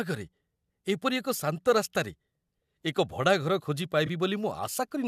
ଏପରି ଏକ ଶାନ୍ତ ରାସ୍ତାରେ ଏକ ଭଡ଼ାଘର ଖୋଜି ପାଇବି ବୋଲି ମୁଁ ଆଶା କରି